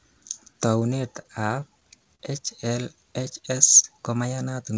Tounetab HLHs komanayat